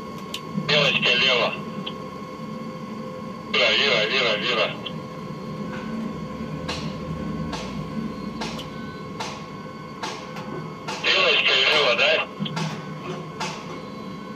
Белочка лево. Вира, Вира, Вира, Вира.